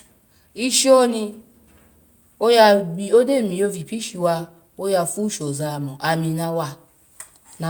ishi oni oya bi ode miyo. Vi ipishi wa oya fu shoza mo ami na wa,